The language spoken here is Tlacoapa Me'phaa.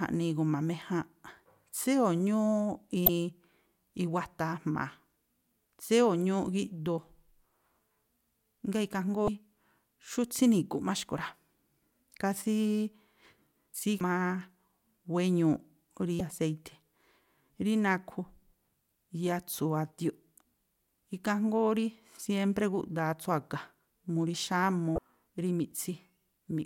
jaꞌnii igu̱ma méjáánꞌ. Tséyóo̱ ñúúꞌ inii iwataa jma̱a. Tséyóo̱ ñúúꞌ gíꞌdoo, ngáa̱ ikhaa jngóó xú tsíni̱gu̱ꞌ ma̱ xkui̱ rá. Kásí tsíkhu mááá wéñuuꞌ rí aséi̱ti̱. Rí nakhu, yatsu̱ a̱dioꞌ, ikhaa jngóó rí siémpré gúꞌdaa tsú a̱ga mu rí xámuu rí miꞌtsí